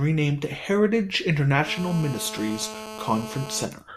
renamed Heritage International Ministries Conference Center.